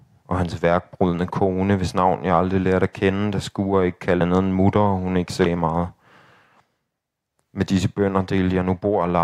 og hans værkbrydende kone, hvis navn jeg aldrig lærte at kende, da skuer ikke kaldte hinanden en mutter, og hun ikke selv sagde meget. Med disse bønder delte jeg nu bor og